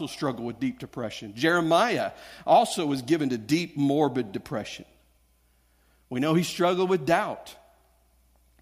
struggle with deep depression. Jeremiah also was given to deep, morbid depression. We know he struggled with doubt.